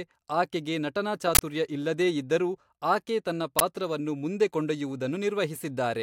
ಆಕೆಗೆ ನಟನಾ ಚಾತುರ್ಯ ಇಲ್ಲದೇ ಇದ್ದರೂ, ಆಕೆ ತನ್ನ ಪಾತ್ರವನ್ನು ಮುಂದೆ ಕೊಂಡೊಯ್ಯುವುದನ್ನು ನಿರ್ವಹಿಸಿದ್ದಾರೆ.